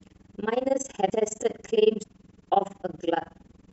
miners have contested claims of a glut